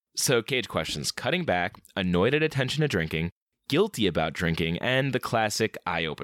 so, cage questions cutting back, annoyed at attention to drinking, guilty about drinking, and the classic eye